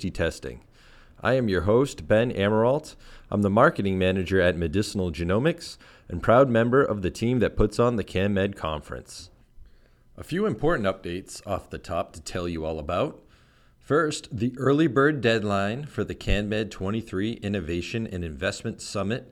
testing. I am your host, Ben Amaralt. I'm the marketing manager at Medicinal Genomics and proud member of the team that puts on the CanMed conference. A few important updates off the top to tell you all about. First, the early bird deadline for the CanMed 23 Innovation and Investment Summit